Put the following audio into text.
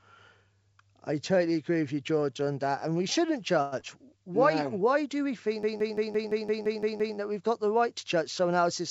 I totally agree with you, George, on that. And we shouldn't judge. Why? No. Why do we think that we've got the right to judge someone else's